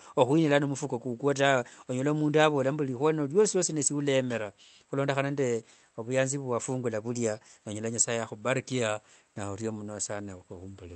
khwinjira mumufuko kwako tawe. Onyola mundu avola mbu likhua lino liosi liosi nesie walemera, khulondekhana nende vuyanzi vuwafungula vulia, nonyola nasaye akhubarikia. Naurio muno sana okhuburisia.